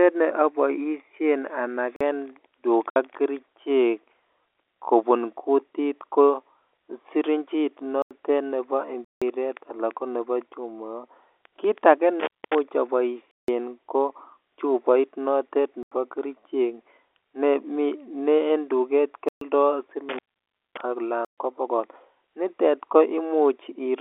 neoboishen anaken tukaa kerichek kobun kutit ko sirinjit notet nebo mbiret anan ko nebo chumoyot, kiit akee neimuch aboishen ko chuboit notet nebo kerichek ne en tuket kioldo siling alaan ko bokol, nitet ko imuch